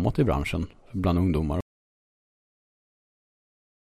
i branschen bland ungdomar